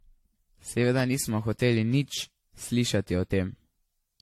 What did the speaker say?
Seveda nismo hoteli nič slišati o tem.